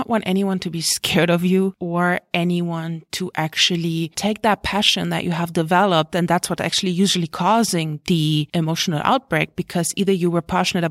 want anyone to be scared of you or anyone to actually take that passion that you have developed. And that's what actually usually causing the emotional outbreak because either you were passionate